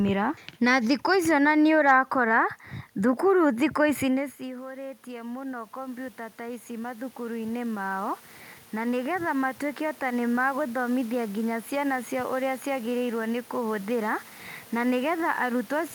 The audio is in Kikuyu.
na thikũ ici ona nĩũrakora, thukuru thikũ ici nĩcihũrĩtie mũno kombyuta ta ici mathukuruinĩ mao, na nĩgetha matuĩke atĩ nĩmagũthomithia nginya ciana ciao ũrĩa ciagĩrĩirwo nĩkũhũthĩra, na nĩgetha arutwo acio